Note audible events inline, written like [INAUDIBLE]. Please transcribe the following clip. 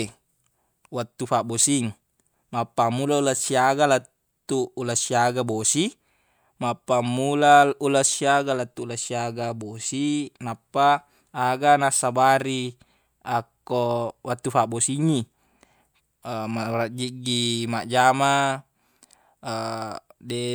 e wettu fabbosing mappammula uleng siaga lettuq uleng siaga bosi mappammula uleng siaga lettuq uleng siaga bosi nappa aga nassabari akko wettu fabbosingngi [HESITATION] marejjiggi majjama [HESITATION]